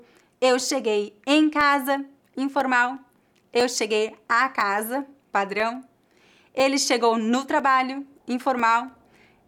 eu cheguei em casa, informal. Eu cheguei à casa, padrão. Ele chegou no trabalho, informal.